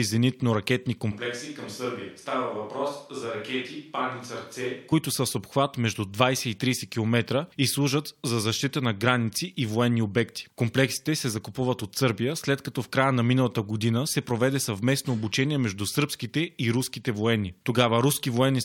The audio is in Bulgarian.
зенитно-ракетни комплекси към Сърбия. Става въпрос за ракети Паницар С, които са с обхват между 20 и 30 км и служат за защита на граници и военни обекти. Комплексите се закупуват от Сърбия, след като в края на миналата година се проведе съвместно обучение между сръбските и руските военни. Тогава руски военни